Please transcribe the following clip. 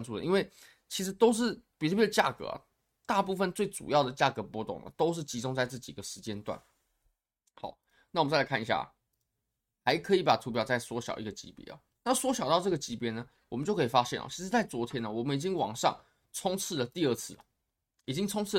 注的。因为其实都是比特币的价格啊，大部分最主要的价格波动啊，都是集中在这几个时间段。好，那我们再来看一下，还可以把图表再缩小一个级别啊。那缩小到这个级别呢，我们就可以发现啊，其实在昨天呢，我们已经往上冲刺了第二次了。已经冲刺